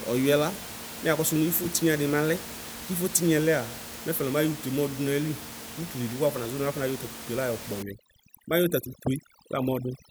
ɔyʋɛ la mɛyakɔsʋ nʋ ifʋ tinya dimalɛ kifo tinyɛ lɛa mɛfɛ la mayɔ ʋtʋe mɔ dʋnayili ʋtʋ didʋ kʋ wafɔ nazɔ nʋ afɔ nayɔ tatʋ ʋtʋe layɔ kpɔ ɔwiɛ mayɔ tatʋ ʋtʋ lamɔdʋ